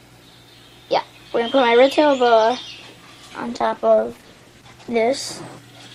yeah, we're going to put my red-tailed boa on top of this.